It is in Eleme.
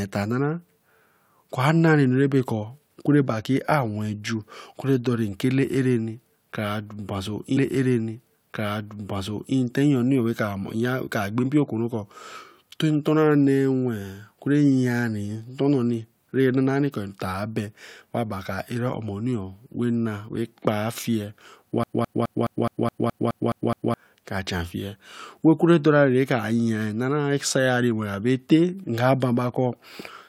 tanara Kor a nari onu rabekor kere ba ki aru. wen ju deri nkele kra base inteyo nee Ka gbin mpio Kor tin ton yea iwen ra a ben a ba ka ara omoni wey na Kpofie ka chan-fie. Oku ra derari ka yea nara ate. Nka bamakor